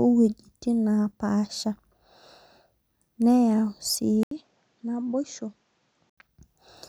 iwuejitin napaasha neyau naboisho